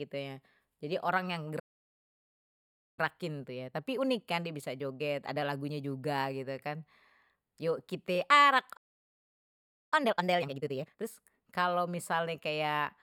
gitu ya jadi orang yang gerakin tuh ya tapi unik kan die bisa joget ada lagunya juga gitu kan yuk kite arak ondel-ondel yang kayak gitu tuh ye terus kalau misalnye kayak